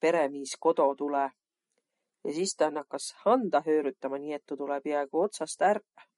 peremiis kodo tulõ. Ja sis tä nakkas handa höörütämä, nii et tuu tulõ piaaigo otsast ärq.